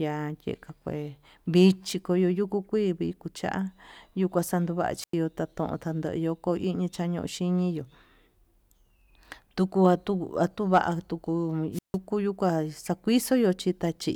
ya'a yika kue vichi kuyuu yuku kuii kuyucha yuukua xando va'a chio xutundá chandoyo ko'o iñi xanyo chiñi, iho yoko atuu atuvatu kumi yukuu yuu kuax xakuixo yuu chi kuachin